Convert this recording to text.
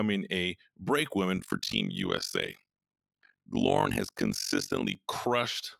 becoming a brake woman for Team USA. Lauren has consistently crushed